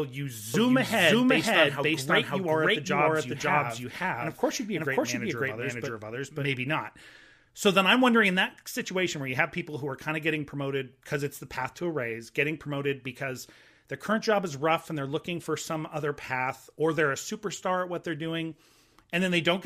you zoom ahead based on how great you are at the jobs you have and of course you'd be a great manager of others but maybe not so then i'm wondering in that situation where you have people who are kind of getting promoted because it's the path to a raise getting promoted because their current job is rough and they're looking for some other path or they're a superstar at what they're doing and then they don't